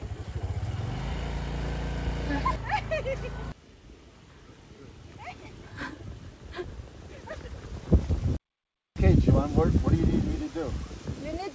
okay, Johan, what, what do you need me to do? You need